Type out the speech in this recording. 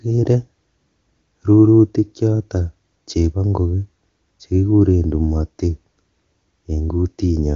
okere rurutik choton chebongokee chekikuren tumotet en kutinyon,